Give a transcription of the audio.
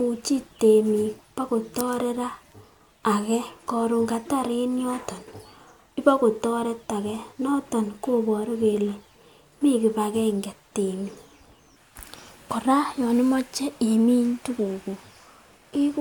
imuche temik bakotoret ra age koron katar en yoton ibakotoret age, noton koboru kole mi kipagenge temik. Kora yon imoche imin tugukuk